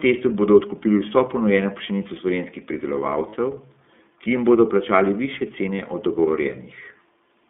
bodo odkupili vso ponujeno pšenico slovenskih pridelovalcev, ki jim bodo plačali višje cene od dogovorjenih.